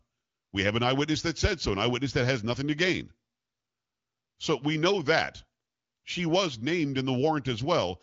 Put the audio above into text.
We have an eyewitness that said so, an eyewitness that has nothing to gain. So we know that. She was named in the warrant as well